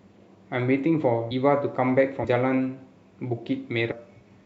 I am waiting for Ivah to come back from Jalan Bukit Merah